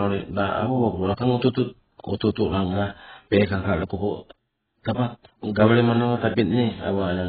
ule la ule awa owago lakang oto oto, oto oto langa peekala okopo taba gawelemanawa tabeng awa enang